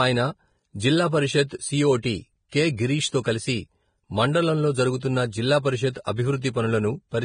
ఆయన, జిల్లా పరిషత్ సి.ఓ.టి కె.గిరీష్ తో కలిసి, మండలంలో జరుగుతున్న జిల్లా పరిషత్ అభివృద్ధి పనులను,